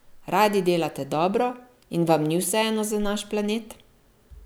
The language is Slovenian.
Radi delate dobro in vam ni vseeno za naš planet?